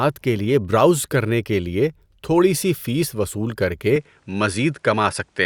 کے لیے براؤز کرنے کے لیے تھوڑی سی فیس وصول کر کے مزید کما سکتے